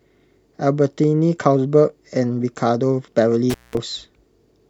Albertini Carlsberg and Ricardo Beverly Hills